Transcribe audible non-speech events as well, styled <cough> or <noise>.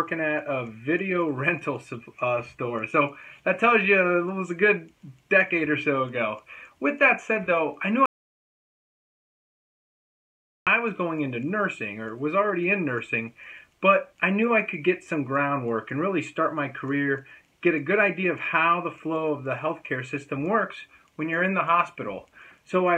working at a video <laughs> rental uh, store. So that tells you it was a good decade or so ago. With that said, though, I knew I was going into nursing or was already in nursing, but I knew I could get some groundwork and really start my career, get a good idea of how the flow of the healthcare system works when you're in the hospital. So I